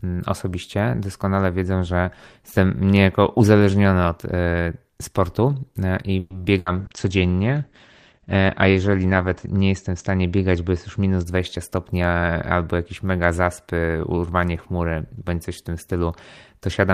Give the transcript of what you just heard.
mm, osobiście, doskonale wiedzą, że jestem niejako uzależniony od e, sportu e, i biegam codziennie. E, a jeżeli nawet nie jestem w stanie biegać, bo jest już minus 20 stopni albo jakieś mega zaspy, urwanie chmury bądź coś w tym stylu, to siadam